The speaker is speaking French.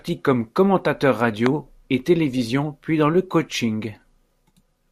comme commentateur radio et télévision, puis dans le coaching.